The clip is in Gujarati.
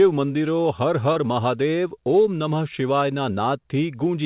શિવ મંદિરો હર હર મહાદેવ, ઓમ નમઃ શિવાયના નાદથી ગુંજી